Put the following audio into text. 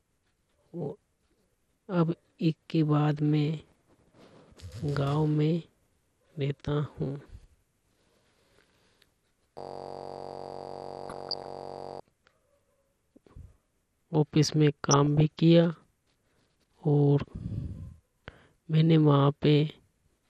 और अब एके बाद में गांव में रहता हूं। ऑफिस में काम भी किया और